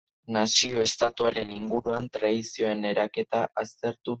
Nazio-estatuaren inguruan tradizioen eraketa aztertu